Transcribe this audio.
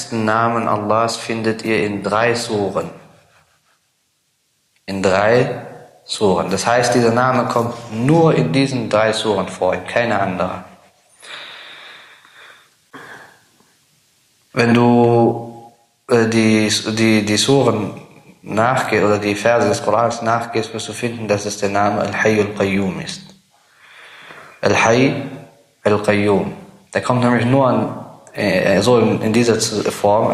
Namen Allahs findet ihr in drei Suren. In drei Suren. Das heißt, dieser Name kommt nur in diesen drei Suren vor, in keiner anderen. Wenn du äh, die, die, die Suren nachgehst oder die Verse des Korans nachgehst, wirst du finden, dass es der Name al hayyul qayyum ist. Al-Hayy Al-Qayyum. Der kommt nämlich nur an, äh, so in, in, dieser Form,